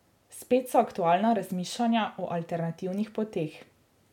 Spet so aktualna razmišljanja o alternativnih poteh.